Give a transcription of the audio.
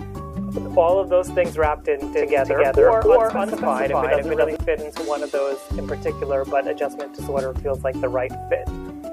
all of those things wrapped in together, or unspecified if it doesn't really fit into one of those in particular, but adjustment disorder feels like the right fit.